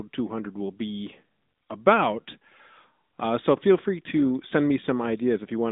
200 will be about. Uh, so feel free to send me some ideas if you want